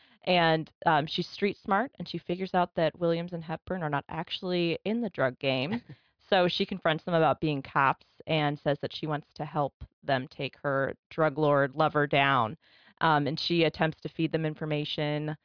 And um, she's street smart, and she figures out that Williams and Hepburn are not actually in the drug game. so she confronts them about being cops and says that she wants to help them take her drug lord lover down. Um, and she attempts to feed them information